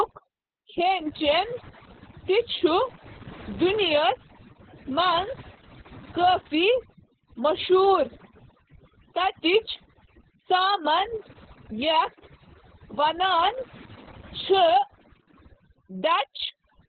"beer snacks" ونان